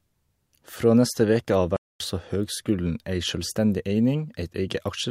Frå neste veke av altså høgskulen ei sjølvstendig eining, eit eige